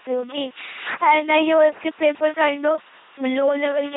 हो कि एनआईओएस के paper kind of low level के